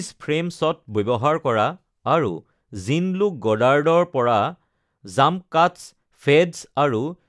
frame shot ব্যৱহাৰ কৰা আৰু জিন-লুক গডাৰ্ডৰ পৰা জাম্প কাটছ, ফেডছ আৰু